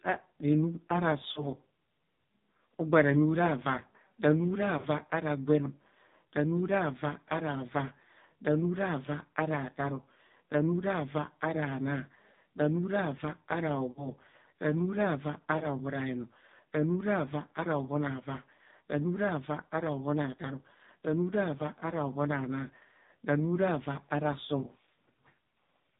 ra nu ra vaa. ranu ravas ara gwen. ranu rawaa ara avaa. ranu rava ara taaro, ranu rava ara naa. ranu rava aroi hobho. ranu rava ara hobho rayenranu rava ara hobho na vaa. ranu ravs ars are hobho naa taaro. ranu rava ara sọb o